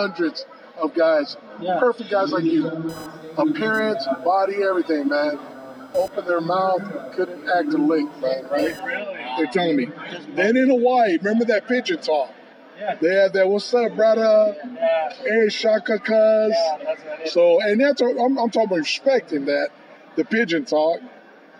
hundreds of guys, yeah. perfect guys like you, appearance, body, everything, man. Open their mouth, couldn't act a lick, man, right? Really? They're telling me. Then in Hawaii, remember that pidgin talk? Yeah. They had that, what's up, brother? Yeah. Hey, shaka cuz. Yeah, so, and that's, I'm, I'm talking about respecting that, the pidgin talk.